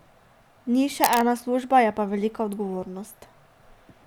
Ni še ena služba, je pa velika odgovornost.